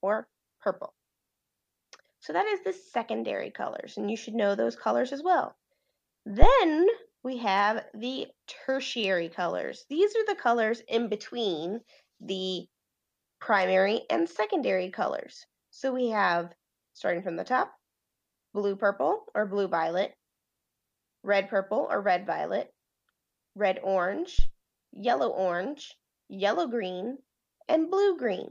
or purple. So that is the secondary colors, and you should know those colors as well. Then we have the tertiary colors. These are the colors in between the primary and secondary colors. So we have, starting from the top, blue purple or blue violet, red purple or red violet, red orange, yellow orange, yellow green, and blue green.